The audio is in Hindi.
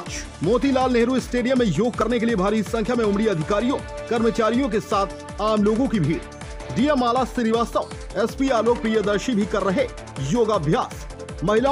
आज मोतीलाल नेहरू स्टेडियम में योग करने के लिए भारी संख्या में उमड़ी अधिकारियों कर्मचारियों के साथ आम लोगों की भीड़ डीएम आला श्रीवास्तव एसपी आलोक प्रियदर्शी भी कर रहे योगाभ्यास महिलाओं